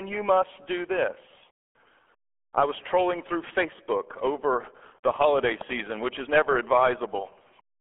you must do this. I was trolling through Facebook over the holiday season, which is never advisable.